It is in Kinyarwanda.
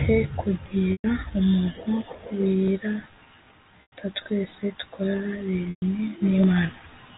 he kugira umuntu wiratatwese twaremwe n’imana